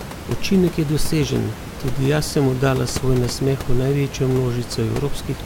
Učinek je dosežen, tudi jaz sem oddala svoj nasmeh v največjo množico evropskih